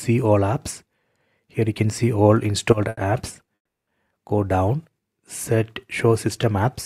see all apps here you can see all installed apps go down set show system apps